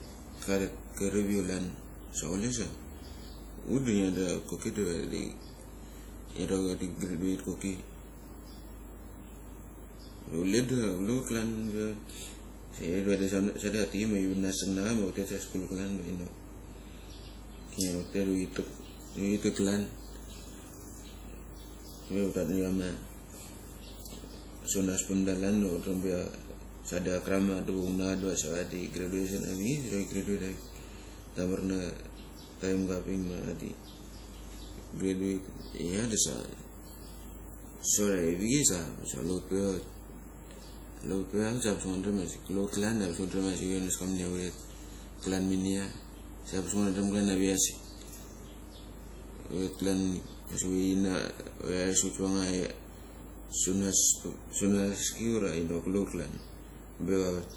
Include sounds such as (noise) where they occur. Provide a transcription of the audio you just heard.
katet kama reviu klan. Sa kule sa, hun ngidria vadi huti graduate koki. Da kule kulehut klan pevavat, sa vadia sandecha ma tivanasengna cha ma hutet sa skul klan ma inok, kisnia (noise) hutet diva huri tach klan. Hutat niama sunapamda klan da dang pe a sandecha karak ma adu vongna cha, diva sa va di graduasan a bik de vadi huri graduate stamar nga taimga apik vad graduat. Iasa sot avichei sa kulehut pe vavat. Kule hutpe vavat sa angabas ngua drem kule hut klan. Ambes hutdrem asik huri ronas kaminia, huret klan menia, se angabas nguadrem huret klan menia, ura tares hut sa anga sunaski ura kinok kulehut klan pe vavat.